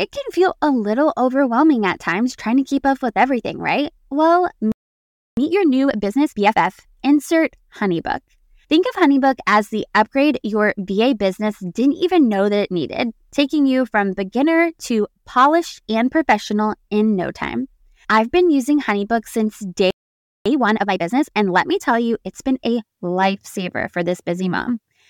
It can feel a little overwhelming at times trying to keep up with everything, right? Well, meet your new business BFF, insert Honeybook. Think of Honeybook as the upgrade your VA business didn't even know that it needed, taking you from beginner to polished and professional in no time. I've been using HoneyBook since day one of my business, and let me tell you, it's been a lifesaver for this busy mom.